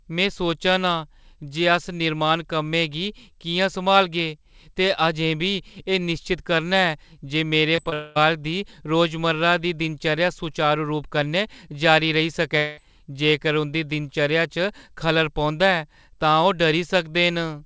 में सोचा ना आं जे अस निर्माण कम्मै गी किʼयां सम्हालगे ते अजें बी एह् निश्चत करना ऐ जे मेरे परोआर दी रोजमर्रा दी दिनचर्या सुचारू रूप कन्नै जारी रेही सकै। जेकर उंʼदी दिनचर्या च खलल पौंदा ऐ तां ओह् डरी सकदे न।